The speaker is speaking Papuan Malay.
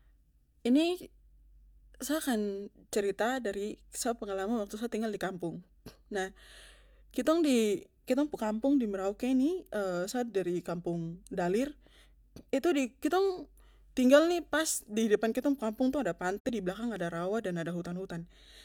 ini sa akan cerita dari sa pengalaman waktu sa tinggal di kampung nah kitong di kitong pu kampung di merauke nih sa dari kampung dhalir itu di kitong tinggal nih pas di depan kitong pu kampung ada pante di blakang ada rawa dan ada dan hutan hutan